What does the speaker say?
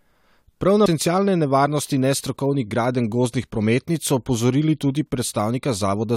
Prav na potencialne nevarnosti nestrokovnih gradenj gozdnih prometnic so opozorili tudi predstavnika Zavoda